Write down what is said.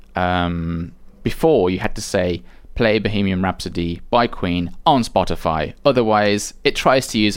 Um, before you had to say play Bohemian Rhapsody by Queen on Spotify. Otherwise, it tries to use